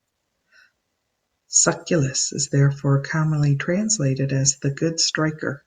"Sucellus" is therefore commonly translated as 'the good striker.